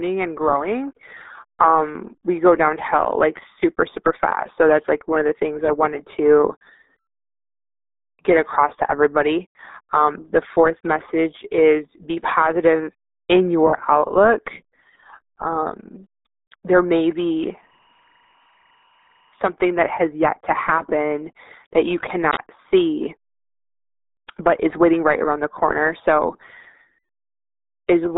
learning and growing um we go downhill like super super fast so that's like one of the things i wanted to get across to everybody um the fourth message is be positive in your outlook um there may be something that has yet to happen that you cannot see but is waiting right around the corner. So as